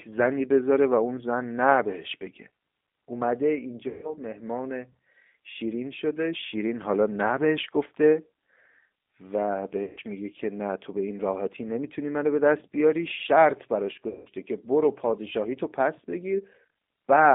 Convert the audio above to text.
زنی بذاره و اون زن نه بهش بگه اومده اینجا مهمان شیرین شده شیرین حالا نه بهش گفته و بهش میگه که نه تو به این راحتی نمیتونی منو به دست بیاری شرط براش گذاشته که برو پادشاهی تو پس بگیر بعد